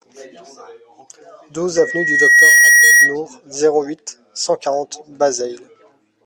douze avenue du Docteur Abd El Nour, zéro huit, cent quarante, Bazeilles